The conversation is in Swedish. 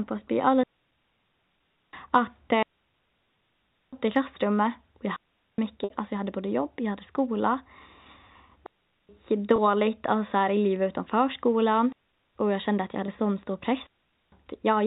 på att bli alldeles Att eh, satt i klassrummet och jag mycket, alltså jag hade både jobb, jag hade skola. gick dåligt alltså så här, i livet utanför skolan. Och jag kände att jag hade sån stor press att jag